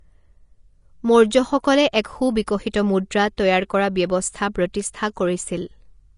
মৌৰ্যসকলে এক সুবিকশিত মুদ্ৰা তৈয়াৰ কৰা ব্যৱস্থা প্ৰতিষ্ঠা কৰিছিল।